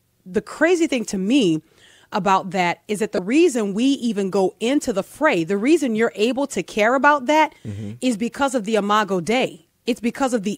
The crazy thing to me about that is that the reason we even go into the fray, the reason you're able to care about that, mm-hmm. is because of the Imago Dei. It's because of the